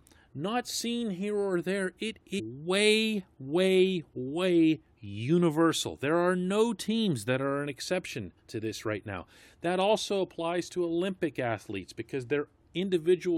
not seen here or there it is way way way universal. There are no teams that are an exception to this right now. That also applies to Olympic athletes because their individual